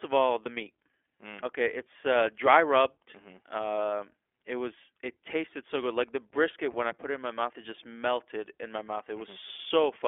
of all, the meat. Mm. Okay, it's uh, dry rubbed. Mm-hmm. Uh, it was. It tasted so good. Like the brisket, when I put it in my mouth, it just melted in my mouth. It mm-hmm. was so